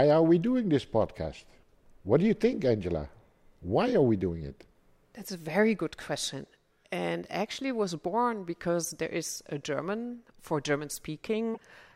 are we doing this podcast? What do you think, Angela? Why are we doing it? That's a very good question and actually was born because there is a German for German speaking